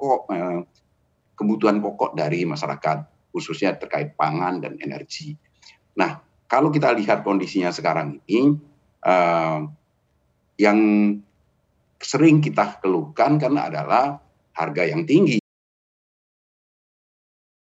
pokok uh, kebutuhan pokok dari masyarakat khususnya terkait pangan dan energi. Nah, kalau kita lihat kondisinya sekarang ini, uh, yang sering kita keluhkan karena adalah harga yang tinggi.